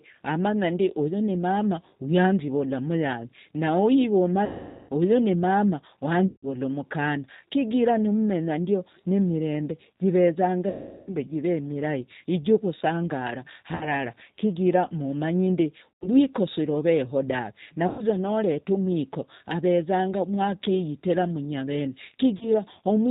huyu n mama yanzivula umuyaye na huyu amanye huyu ni mama wanzivula umukana chigara nimumenyandi nimirembe jivezanga jiv imirahi. ijukusangara halala chigira mumanyinde urwiko siruveho dave navuzwa noreta umwiko ovezanga mwakiyitera munye avene chigira